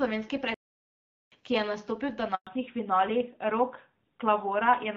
slovenski ki je nastopil v današnjih finalih Rok Klavora je